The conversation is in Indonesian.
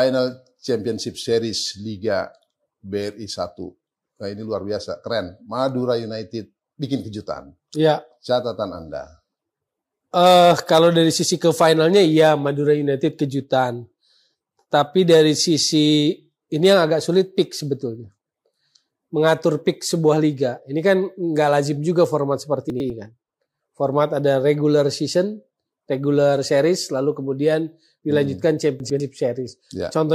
final Championship Series Liga BRI 1. Nah ini luar biasa, keren. Madura United bikin kejutan. Iya. Catatan Anda. Uh, kalau dari sisi ke finalnya, iya Madura United kejutan. Tapi dari sisi ini yang agak sulit pick sebetulnya. Mengatur pick sebuah liga. Ini kan nggak lazim juga format seperti ini kan. Format ada regular season, regular series, lalu kemudian dilanjutkan hmm. Championship Series. Yeah. Contohnya